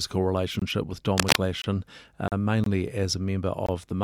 musical relationship with Don McGlashan, uh, mainly as a member of the